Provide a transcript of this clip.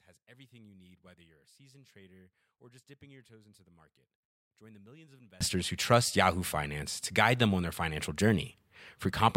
has everything you need, whether you're a seasoned trader or just dipping your toes into the market. Join the millions of investors who trust Yahoo Finance to guide them on their financial journey. For